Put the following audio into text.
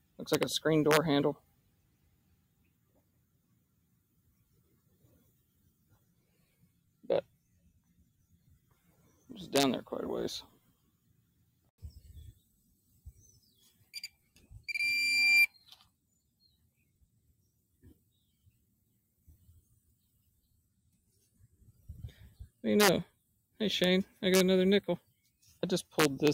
Looks like a screen door handle. But it's down there quite a ways. you know? Hey Shane, I got another nickel. I just pulled